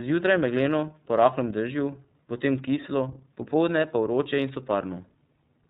Zjutraj megleno po rahlem dežju, potem kislo, popoldne pa vroče in soparno.